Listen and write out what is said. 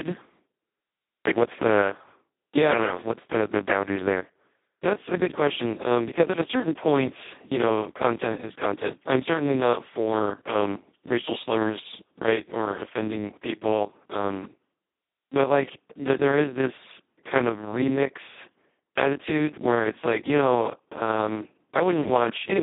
Like, what's the yeah? I don't know. What's the the boundaries there? That's a good question um, because at a certain point, you know, content is content. I'm certainly not for um, racial slurs, right, or offending people. Um, but like th- there is this kind of remix attitude where it's like you know um, I wouldn't watch